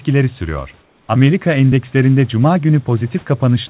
etkileri sürüyor. Amerika endekslerinde cuma günü pozitif kapanışlar